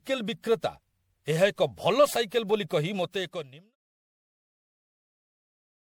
ବିକ୍ରେତା ଏହା ଏକ ଭଲ ସାଇକେଲ୍ ବୋଲି କହି ମୋତେ ଏକ ନିମ୍ନମାନର ସାଇକେଲ୍ ବିକ୍ରି କରିବାକୁ ଚେଷ୍ଟା କରିଥିଲେ,